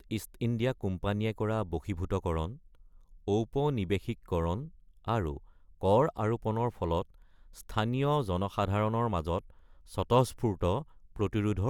east India কোম্পানীয়ে কৰা বশীভূতকৰণ, ঔপনিৱেশিককৰণ আৰু কৰ আৰোপণৰ ফলত স্থানীয় জনসাধাৰণৰ মাজত স্বতঃস্ফূৰ্ত প্ৰতিৰোধৰ